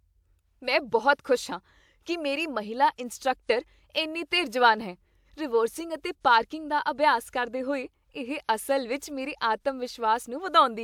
ਮੈਂ ਬਹੁਤ ਖੁਸ਼ ਹਾਂ ਕਿ ਮੇਰੀ ਮਹਿਲਾ ਇੰਸਟ੍ਰਕਟਰ ਇੰਨੀ ਧੀਰਜਵਾਨ ਹੈ, ਰਿਵਰਸਿੰਗ ਅਤੇ ਪਾਰਕਿੰਗ ਦਾ ਅਭਿਆਸ ਕਰਦੇ ਹੋਏ ਇਹ ਅਸਲ ਵਿੱਚ ਮੇਰੇ ਆਤਮ ਵਿਸ਼ਵਾਸ ਨੂੰ ਵਧਾਉਂਦੀ